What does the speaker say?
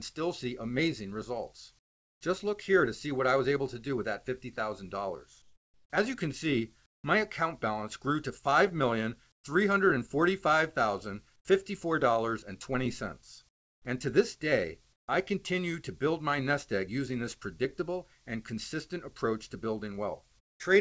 still see amazing results. Just look here to see what I was able to do with that $50,000. As you can see, my account balance grew to $5,345,054.20. And to this day, I continue to build my nest egg using this predictable and consistent approach to building wealth. Trading